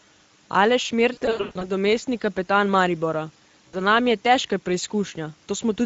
Aleš Mertelj, nadomestni kapetan Maribora: nami je težka preizkušnja, to smo